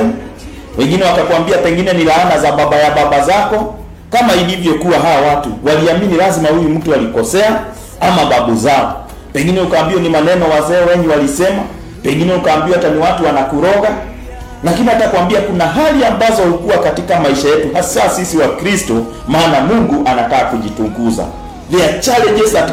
wengine wakakwambia pengine ni laana za baba ya baba zako, kama ilivyokuwa hawa watu waliamini lazima huyu mtu alikosea ama babu zao. Pengine ukaambiwa ni maneno wazee wenyu walisema, pengine ukaambiwa hata ni watu wanakuroga. Lakini hata kuambia kuna hali ambazo hukuwa katika maisha yetu, hasa sisi wa Kristo, maana Mungu anataka kujitunguza. There are challenges that